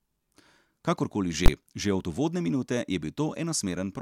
Kakorkoli že, že od uvodne minute je bil to enosmeren